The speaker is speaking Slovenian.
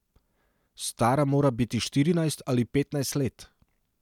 Stara mora biti štirinajst ali petnajst let.